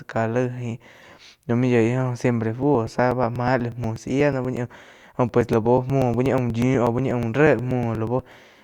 tsá ká laig jo muo yoih óh siempre fu óh zá bá máh la muo zá yía do úh li aum jo pues lau muo úh ñi aum yíu au buh ñi aun ré muo laú